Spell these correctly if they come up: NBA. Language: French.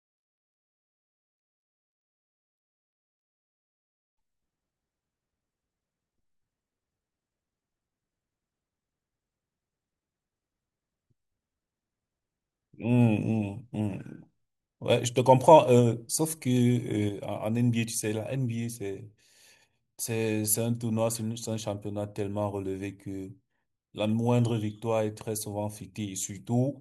Hum, hum, hum. Ouais, je te comprends. euh, sauf que euh, en, en NBA, tu sais, la NBA, c'est, c'est, c'est un tournoi, c'est une- c'est un championnat tellement relevé que La moindre victoire est très souvent fictive, surtout